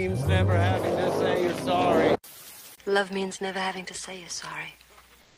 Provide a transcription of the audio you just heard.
means never having to say you're sorry. Love means never having to say you're sorry.